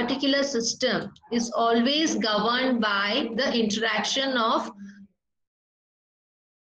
particular system is always governed by the interaction of some factors.